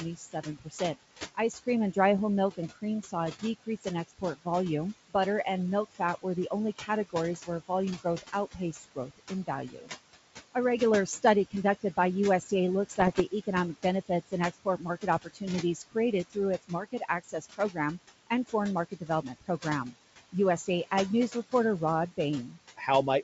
27%. Ice cream and dry whole milk and cream saw a decrease in export volume. Butter and milk fat were the only categories where volume growth outpaced growth in value. A regular study conducted by USDA looks at the economic benefits and export market opportunities created through its market access program and foreign market development program. USDA Ag News reporter Rod Bain. How might